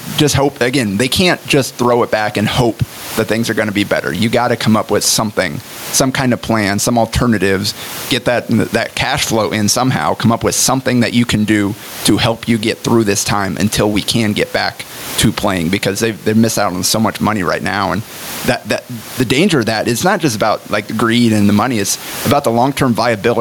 just hope again they can't just throw it back and hope that things are going to be better. You got to come up with something, some kind of plan, some alternatives, get that that cash flow in somehow, come up with something that you can do to help you get through this time until we can get back to playing because they they miss out on so much money right now and that that the danger of that is not just about like the greed and the money it's about the long-term viability